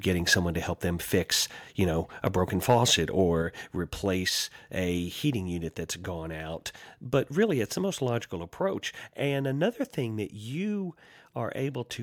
getting someone to help them fix, you know, a broken faucet or replace a heating unit that's gone out. But really, it's the most logical approach. And another thing that you are able to